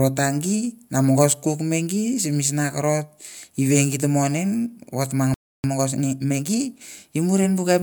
vorotah gi sin misina korot git ve mon in va ta mongos me gi murin kepnits